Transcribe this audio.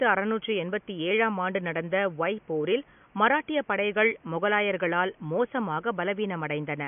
அறுநூற்று எண்பத்தேழாம் ஆண்டு நடந்த ஒய்ப் போரில் மராட்டியப் படைகள் மொகலாயர்களால் மோசமாக பலவீனமடைந்தன.